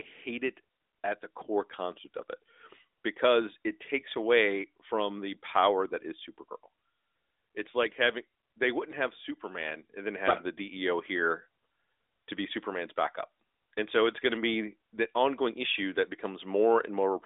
hate it at the core concept of it because it takes away from the power that is Supergirl. It's like having they wouldn't have Superman and then have right. the DEO here to be Superman's backup. And so it's going to be the ongoing issue that becomes more and more of a